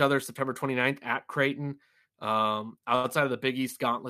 other September 29th at Creighton. Um, outside of the Big East gauntlet,